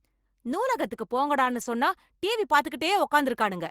நூலகத்துக்கு போங்கடானு சொன்னா டிவி பாத்துக்கிட்டே உக்காந்துருக்கானுங்க